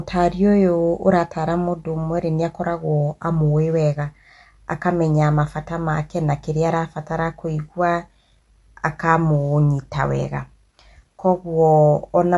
mũtari ũyũ ũratara mũndũ ũmwe rĩ, nĩ akoragwo amũĩ wega. Akamenya mabata make, na kĩrĩa arabatara kũigwa, akamũnyita wega. Kũoguo, ona